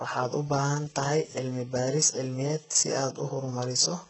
Waxaad u baahan tahay cilmi-baaris cilmiyeed si aad u horumariso